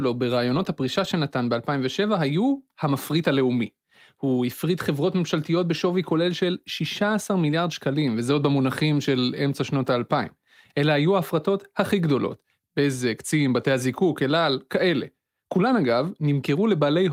שלו ברעיונות הפרישה שנתן ב-2007 היו המפריט הלאומי. הוא הפריט חברות ממשלתיות בשווי כולל של 16 מיליארד שקלים, וזה עוד במונחים של אמצע שנות האלפיים. אלה היו ההפרטות הכי גדולות. בזק, צים, בתי הזיקוק, אל על, כאלה. כולן אגב, נמכרו לבעלי